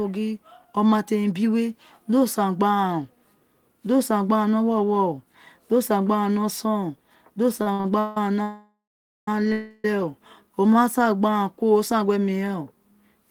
gin oma temi bi we do saagbi aghan o do saan gbi aghan ni owowo dosen gbi aghan ni osono do san gbi aghan ni ale o oma san gbi aghan kuro o san gbe mi reno